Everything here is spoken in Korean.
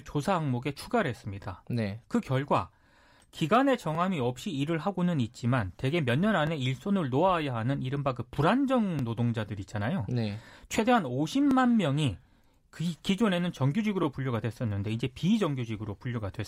조사 항목에 추가를 했습니다. 네. 그 결과 기간의 정함이 없이 일을 하고는 있지만 대개 몇 년 안에 일손을 놓아야 하는 이른바 그 불안정 노동자들 있잖아요. 네. 최대한 50만 명이 그 기존에는 정규직으로 분류가 됐었는데 이제 비정규직으로 분류가